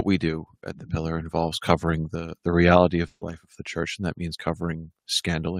we do at the Pillar involves covering the the reality of the life of the church, and that means covering scandal